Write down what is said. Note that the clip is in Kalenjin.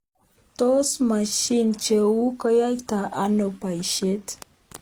Tos mashinishe chu koyaitoi ano boishet?